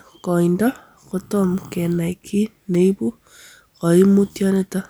oindo, kotom kenai kiy neibu koimutioniton.